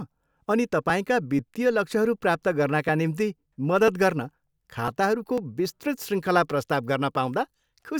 अनि तपाईँका वित्तीय लक्ष्यहरू प्राप्त गर्नाका निम्ति मद्दत गर्न खाताहरूको विस्तृत श्रृङ्खला प्रस्ताव गर्न पाउँदा